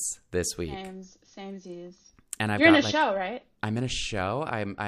this week. Same, same and I've you're got, in a like, show, right? I'm in a show. I'm